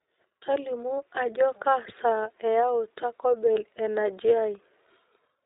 tolimu ajo kaa saa eyauu taco bell enaji ai